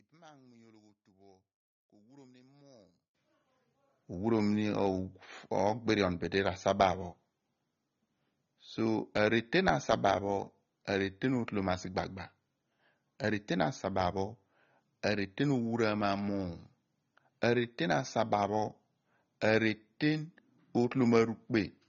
bamanm any ologhootu pho k'o burom ni muum, koobirior ku obile ofugh saba pho so ten areten asaba pho po areten asigba gba areten asaba pho po areten owuraam amuum ootolom ar ukpe